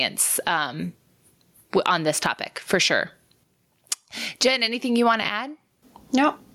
um, on this topic for sure. Jen, anything you want to add? Nope.